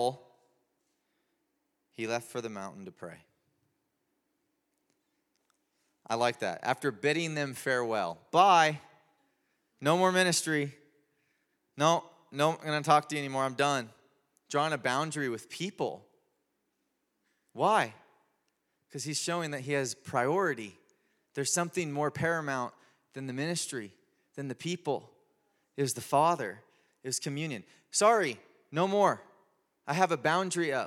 he left for the mountain to pray. I like that. After bidding them farewell, bye. No more ministry. No, no, I'm going to talk to you anymore. I'm done. Drawing a boundary with people. Why? Because he's showing that he has priority. There's something more paramount than the ministry, than the people. Is the Father is communion. Sorry, no more. I have a boundary up.